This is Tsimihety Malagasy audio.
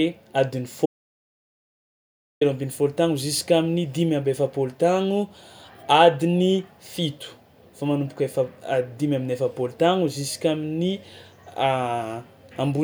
adiny fôlo telo ambinifôlo tano jusk'amin'ny dimy amby efapolo tagno adiny fito fa manomboko efa- dimy amby efapolo tagno juks'amin'ny